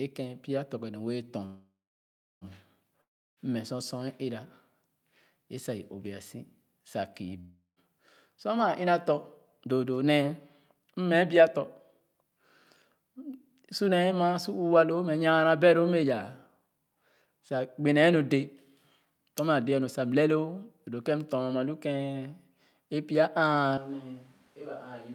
kèn pya tɔrge nu wɛɛ tɔn mmɛ sor sor é ɛra é da i obia si sa kii sor maa ina tɔ̃ doo doo nee m mɛ bia tɔ̃ su nee maa su uuwa loo mɛ nyana bɛto m bee yaa sa gbi nee nu dé sor maa dé nu sa m lee loo doo doo kén m tɔn a ma lu kén a pya ãã nee é ba ãã yii lo si